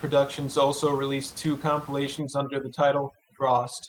Productions also released two compilations under the title, "Frost".